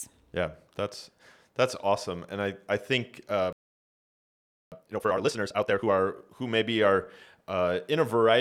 Yeah, that's that's awesome. And I, I think uh, you know for our listeners out there who are who maybe are uh, in a variety